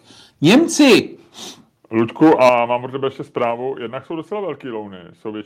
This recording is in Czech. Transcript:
Němci. Ludku, a mám pro tebe ještě zprávu. Jednak jsou docela velký louny, jsou větší